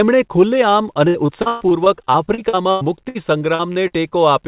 તેમણે ખુલ્લેઆમ અને ઉત્સાહપૂર્વક આફ્રિકામાં મુક્તિ સંગ્રામને ટેકો આપ્યો